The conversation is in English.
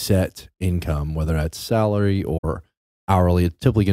set income, whether that's salary or hourly, it's typically going to